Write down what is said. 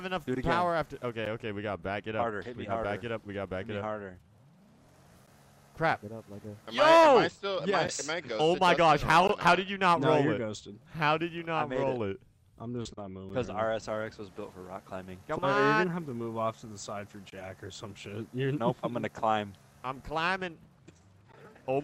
enough Do power after. Okay, okay, we got back it up. Harder, hit we me harder. Back it up. We got back hit it up. harder. Crap. up like a... Am yo! I, am I still, am yes. I, am I oh my gosh, how how did you not no, roll you're it? Ghosted. How did you not roll it? it? I'm just not moving. Because RSRX was built for rock climbing. Come so on. You're gonna have to move off to the side for Jack or some shit. You're nope, I'm gonna climb. I'm climbing. Oh